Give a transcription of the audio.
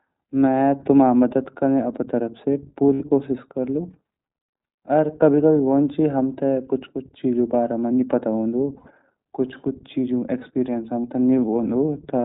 मैं तुमा मदद कने अपा तरफ बे पूरी कोशिस करलु अर कभी-कभी वोंदु ची हमते कुछ चीजू बारा मा नि पता वोंदु कुछ-कुछ चीजु एक्सपीरियंस हमते नि वोंदु ता